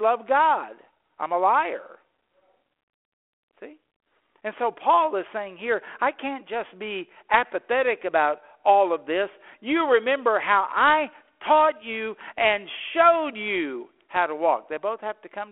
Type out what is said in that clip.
love God. I'm a liar. See? And so Paul is saying here, I can't just be apathetic about all of this. You remember how I taught you and showed you how to walk. They both have to come